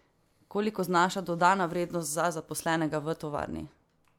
Koliko znaša dodana vrednost za zaposlenega v tovarni?